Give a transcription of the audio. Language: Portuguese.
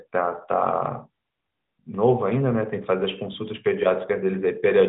tá, tá novo ainda, né? Tem que fazer as consultas pediátricas deles aí